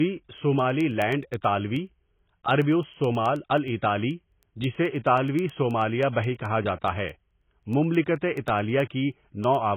صومالی land اطالوی، عربی الصومال الإيطالي جسے اطالوی صومالیہ بحِ کہا جاتا ہے مملکت اطالیہ کی نوآبادی